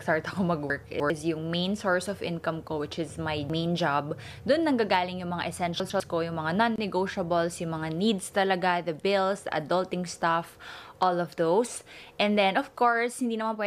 nag-start ako mag-work is yung main source of income ko, which is my main job job. Doon nanggagaling yung mga essentials ko, yung mga non-negotiables, yung mga needs talaga, the bills, the adulting stuff, all of those. And then, of course, hindi naman